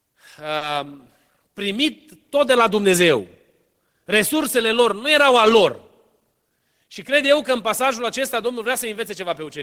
uh, primit tot de la Dumnezeu. Resursele lor nu erau a lor. Și cred eu că în pasajul acesta Domnul vrea să învețe ceva pe